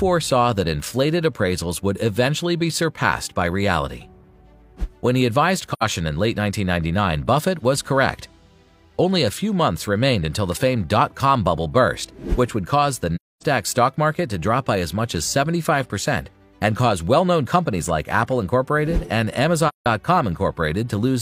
foresaw that inflated appraisals would eventually be surpassed by reality. When he advised caution in late 1999, Buffett was correct. Only a few months remained until the famed dot-com bubble burst, which would cause the Nasdaq stock market to drop by as much as 75% and cause well-known companies like Apple Incorporated and Amazon.com Incorporated to lose